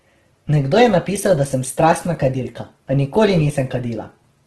Nekdo je napisal, da sem strastna kadilka, a nikoli nisem kadila.